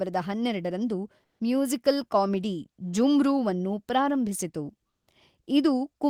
ಸಾವಿರದ ಹನ್ನೆರಡರಂದು musical comedy 'ಜುಮ್ರೂ'ವನ್ನು ಪ್ರಾರಂಭಿಸಿತು, ಇದು